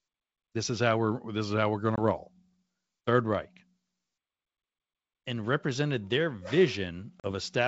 This is how we're this is how we're going to roll. Third Reich. And represented their vision